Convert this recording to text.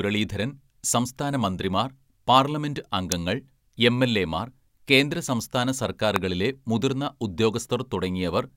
മുരളീധരൻ, സംസ്ഥാന മന്ത്രിമാർ, പാർലമെന്റ് അംഗങ്ങൾ, എംഎൽഎമാർ, കേന്ദ്ര സംസ്ഥാന സർക്കാരുകളിലെ മുതിർന്ന ഉദ്യോഗസ്ഥർ തുടങ്ങിയവർ